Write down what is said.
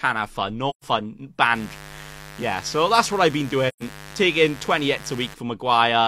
can't have fun, no fun, banned. Yeah, so that's what I've been doing taking 20 hits a week for Maguire,